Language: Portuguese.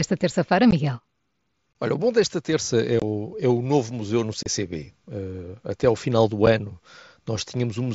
desta terça-feira, Miguel? Olha, o bom desta terça é o, é o novo museu no CCB. Uh, eh, até ao final do ano, nós tínhamos o